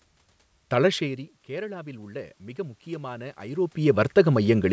தளஷேரி கேரளாவில் உள்ள மிக முக்கியமான ஐரோப்பிய வர்த்தக மையங்களில்